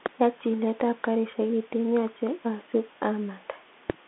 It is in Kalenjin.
Yaa chilet ab garishek kiten yoche asib amanda